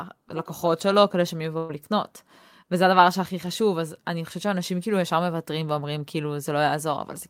הלקוחות שלו כדי שהם יבואו לקנות. וזה הדבר שהכי חשוב, אז אני חושבת שאנשים כאילו ישר מוותרים ואומרים כאילו זה לא יעזור, אבל זה